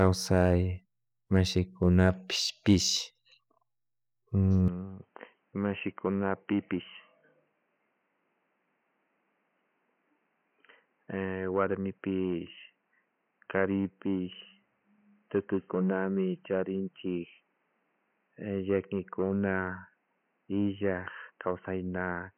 kawsay mashikunapish pish mashikunapipish warmipish, karipísh, tukuykunami charinchik llakikuna illak kawsayna